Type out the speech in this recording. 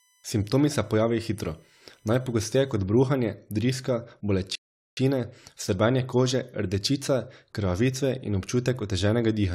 Simptomi se pojavijo hitro, najpogosteje kot bruhanje, driska, bolečine, srbenje kože, rdečica, krvavitve in občutek oteženega